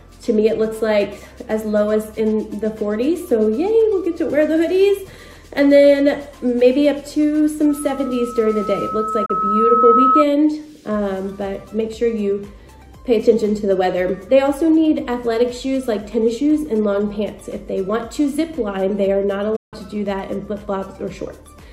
To me, it looks like as low as in the 40s, so yay, we'll get to wear the hoodies. And then maybe up to some 70s during the day. It looks like a beautiful weekend, um, but make sure you pay attention to the weather. They also need athletic shoes like tennis shoes and long pants. If they want to zip line, they are not allowed to do that in flip flops or shorts.